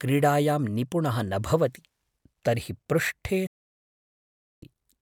क्रीडायां निपुणः न भवति तर्हि पृष्ठे